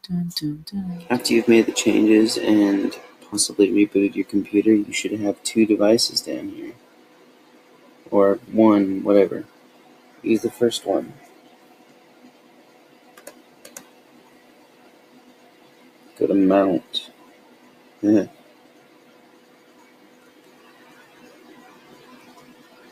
After you've made the changes and possibly rebooted your computer, you should have two devices down here. Or one, whatever. Use the first one. Go amount. Mount,